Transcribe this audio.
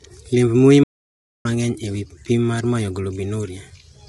Lim mbui no mang'eny e wi pim mar myoglobinuria